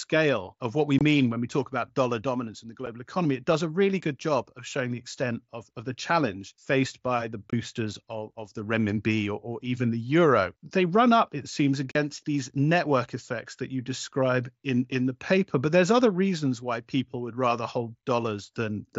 scale of what we mean when we talk about dollar dominance in the global economy, it does a really good job of showing the extent of, of the challenge faced by the boosters of, of the renminbi or, or even the euro. They run up, it seems, against these network effects that you describe in, in the paper, but there's other reasons why people would rather hold dollars than,